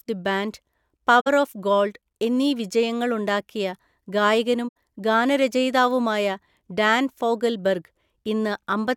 the band, power of gold എന്നീ വിജയങ്ങൾ ഉണ്ടാക്കിയ ഗായകനും ഗാനരചയിതാവുമായ ഡാൻ ഫോഗൽബെർഗ് ഇന്ന്